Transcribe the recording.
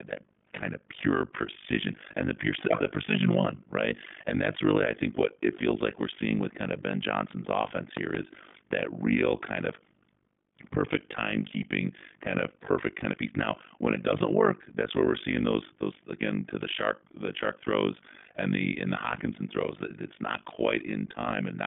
that kind of pure precision and the pure yep. the precision one right and that's really i think what it feels like we're seeing with kind of ben johnson's offense here is that real kind of perfect timekeeping kind of perfect kind of piece now when it doesn't work that's where we're seeing those those again to the Chark the Chark throws and the in the Hockenson throws that it's not quite in time and